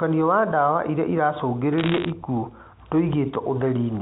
"Mũtukanio wa ndawa iria iracũngĩrĩria ikuũ ndũigĩtwo ũtheri-inĩ